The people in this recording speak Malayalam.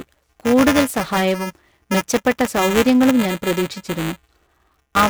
കൂടുതൽ സഹായവും, മെച്ചപ്പെട്ട സൗകര്യങ്ങളും ഞാൻ പ്രതീക്ഷിച്ചിരുന്നു,